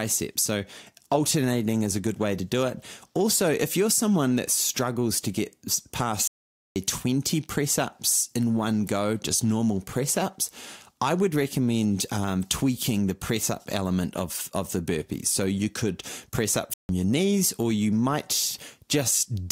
triceps. So alternating is a good way to do it. Also, if you're someone that struggles to get past, 20 press ups in one go, just normal press ups, I would recommend um, tweaking the press up element of, of the burpees. So you could press up your knees, or you might just